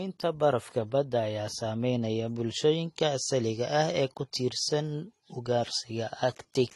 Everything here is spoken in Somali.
Luminta barafka badda ayaa saameynaya bulshooyinka asaliga ah ee ku tiirsan ugaarsiga Arctic.